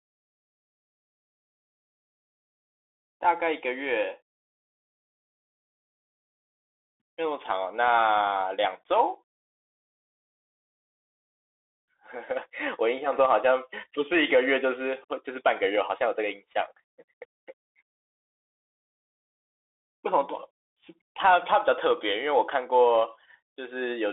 大概一个月，没有那么长哦，那两周？我印象中好像不是一个月，就是就是半个月，好像有这个印象。为什么短？是他？他比较特别，因为我看过就是有